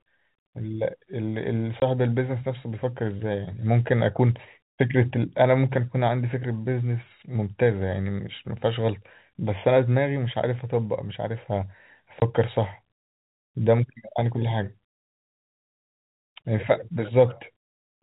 ال... ال... ال- صاحب البيزنس نفسه بيفكر ازاي يعني ممكن اكون فكرة ال... انا ممكن اكون عندي فكرة بيزنس ممتازة يعني مش ما فيهاش غلط بس انا دماغي مش عارف اطبق مش عارف أ- افكر صح ده ممكن انا كل حاجة ما ينفع بالظبط